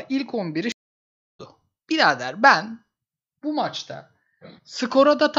ilk 11'i diyordu. Birader ben bu maçta skora da